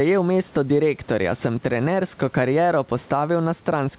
sprejel mesto direktorja, sem trenersko kariero postavil na stranski